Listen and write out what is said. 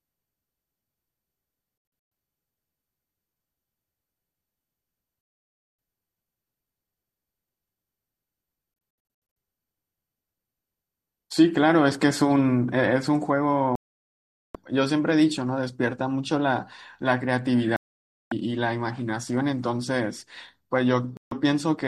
sí, claro, es que es un, e- es un juego yo siempre he dicho, ¿no? Despierta mucho la, la creatividad y la imaginación, entonces, pues yo, yo pienso